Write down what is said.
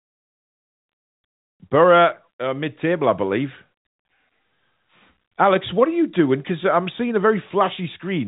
Borough uh, mid table, I believe. Alex, what are you doing? Because I'm seeing a very flashy screen